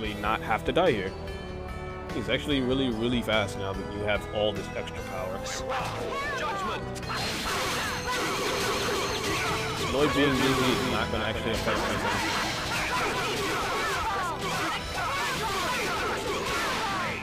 not have to die here. He's actually really, really fast now that you have all this extra power. Lloyd being dizzy is not going to actually affect anything.